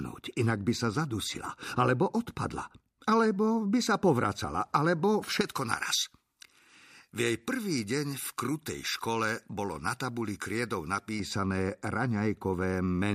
inak by sa zadusila, alebo odpadla – alebo by sa povracala, alebo všetko naraz. V jej prvý deň v krutej škole bolo na tabuli kriedov napísané raňajkové menu.